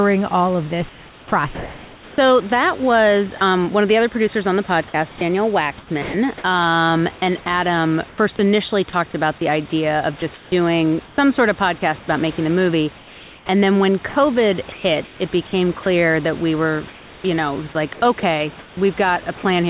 during all of this process? So that was um, one of the other producers on the podcast, Daniel Waxman, um, and Adam first initially talked about the idea of just doing some sort of podcast about making the movie. And then when COVID hit, it became clear that we were, you know, it was like, okay, we've got a plan